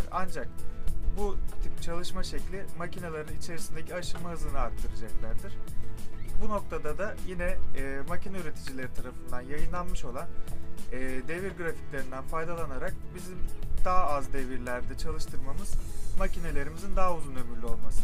Ancak bu tip çalışma şekli makinelerin içerisindeki aşınma hızını arttıracaklardır. Bu noktada da yine e, makine üreticileri tarafından yayınlanmış olan e, devir grafiklerinden faydalanarak bizim daha az devirlerde çalıştırmamız makinelerimizin daha uzun ömürlü olmasını